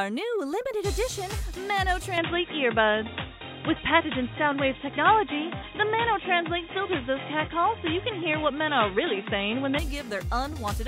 new limited edition Mano Translate earbuds. With patented soundwave technology, the Mano Translate filters those catcalls so you can hear what men are really saying when they give their unwanted